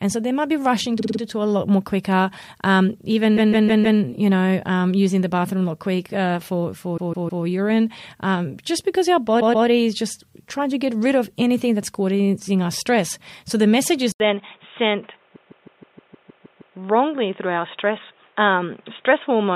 And so they might be rushing to toilet a lot more quicker, um, even, you know, um, using the bathroom a lot quicker uh, for, for urine, um, just because our body is just trying to get rid of anything that's causing our stress. So the message is then sent wrongly through our stress – um, stress hormones